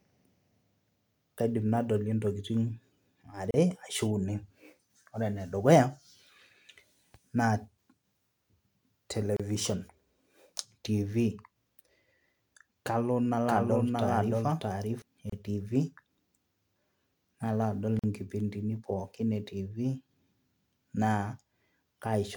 kaidim nadolu intokiting are ashu uni ore enedukuya naa television tv kalo nalo adol taarifa e tv nalo adol inkipindini pookin e tv naa kaisho